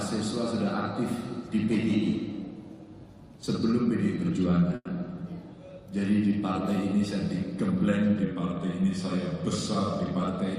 mahasiswa sudah aktif di PDI sebelum pdi Perjuangan. Jadi di partai ini saya digembleng, di partai ini saya besar, di partai